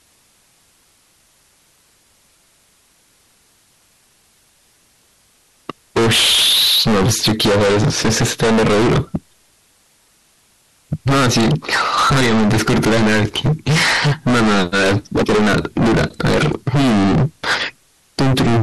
Uy, no, pues yo quiero saber eso. Se, se está tirando re duro. No, sí. Obviamente es cultura general. No, no, no, voy a tirar una dura. A ver. hmm. Tun, turun,